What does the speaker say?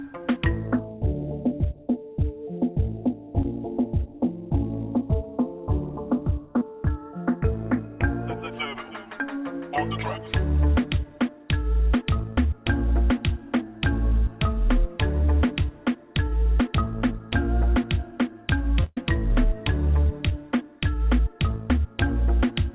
on the tracks.